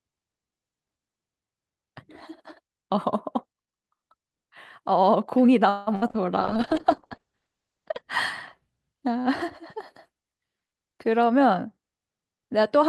어, 어, 공이 남아돌아. 그러면 내가 또